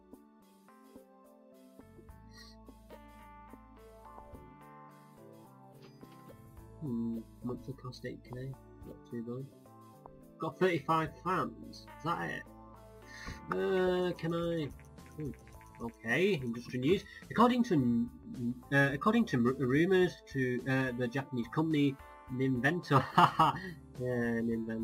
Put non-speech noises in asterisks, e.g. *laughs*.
Hmm, monthly cost 8k, not too bad. Got 35 fans. Is that it? Uh, can I... Ooh. Hmm, okay, industry news. According to uh, according to rumours to uh, the Japanese company Ninvento, *laughs* haha, yeah,